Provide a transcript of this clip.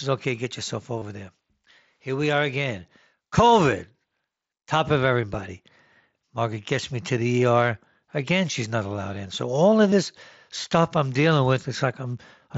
Okay, get yourself over there. Here we are again. COVID, top of everybody. Margaret gets me to the ER. Again, she's not allowed in. So all of this stuff I'm dealing with, it's like I'm a